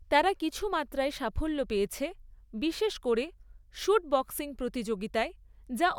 তারা কিছু মাত্রায় সাফল্য পেয়েছে, বিশেষ করে শুট বক্সিং প্রতিযোগিতায়, যা